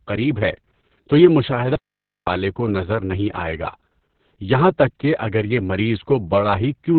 قریب ہے، تو یہ مشاہدہ والے کو نظر نہیں آئے گا یہاں تک کہ اگر یہ مریض کو بڑا ہی کیوں